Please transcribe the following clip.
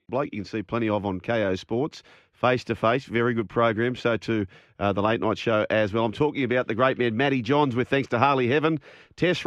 Bloke you can see plenty of on Fox Sports. Face to face, very good program. So to uh, the late night show as well. I'm talking about the great man Matty Johns with thanks to Harley Heaven. Test